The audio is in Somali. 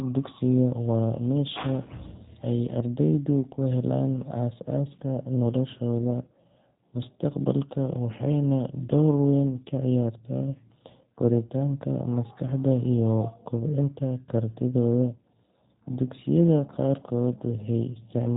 dugsiga wa mesha ardeydu aay kuhelan as aska noloshoda mustaqbalka waxay nah dorweyn kaciyarta koritanka maskaxda iyo bcinta kartidoda dugsiyada qarkod waxay istacmalan